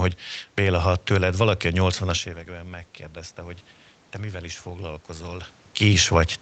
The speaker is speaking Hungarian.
hogy Béla, ha tőled valaki a 80-as években megkérdezte, hogy te mivel is foglalkozol, ki is vagy